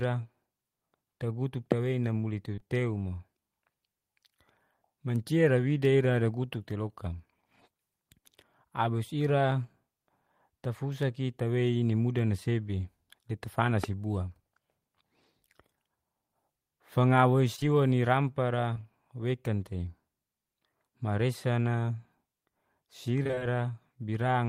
tagutuk tawei namuli teu-teumo. Mancia'ra wida ira dakuk'te loka. Abis ira tafusak'i tawei'ni muda nasebi, detafanasi bua. Fangawoi siwani rampara wekan tei, marissa'na, sira'ra, biran'ga